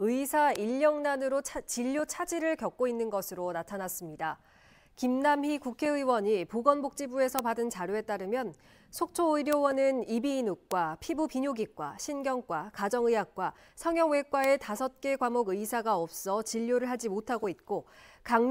의사 인력난으로 차, 진료 차질을 겪고 있는 것으로 나타났습니다. 김남희 국회의원이 보건복지부에서 받은 자료에 따르면 속초의료원은 이비인후과, 피부비뇨기과, 신경과, 가정의학과, 성형외과의 다개 과목 의사가 없어 진료를 하지 못하고 있고